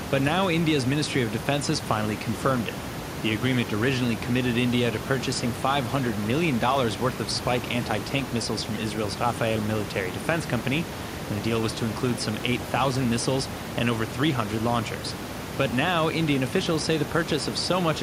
but now India's Ministry of Defense has finally confirmed it. The agreement originally committed India to purchasing $500 million worth of Spike anti tank missiles from Israel's Rafael military defense company, and the deal was to include some 8,000 missiles and over 300 launchers. But now, Indian officials say the purchase of so much